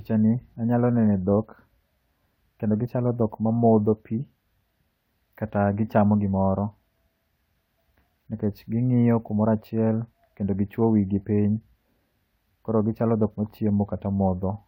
pichani, anyalo neno dhok, kendo gichalo dhok mamodho pi, kata gichamo gimoro. Nikech gingíyo kumoro achiel, kendo gichwo wigi piny. Koro gichalo dhok machiemo kata modho.